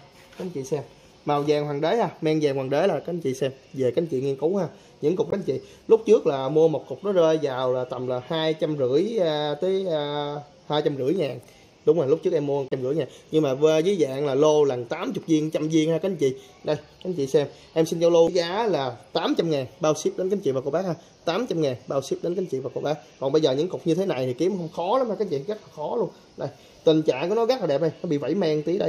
các anh chị xem màu vàng hoàng đế ha men vàng hoàng đế là các anh chị xem về các anh chị nghiên cứu ha những cục các anh chị lúc trước là mua một cục nó rơi vào là tầm là hai trăm rưỡi à, tới à, hai trăm rưỡi ngàn đúng rồi lúc trước em mua một trăm rưỡi ngàn nhưng mà với dạng là lô là 80 viên trăm viên ha các anh chị đây các anh chị xem em xin giao lô giá là 800 ngàn bao ship đến các anh chị và cô bác ha 800 ngàn bao ship đến các anh chị và cô bác còn bây giờ những cục như thế này thì kiếm không khó lắm ha các anh chị rất là khó luôn đây tình trạng của nó rất là đẹp đây nó bị vẫy men tí đây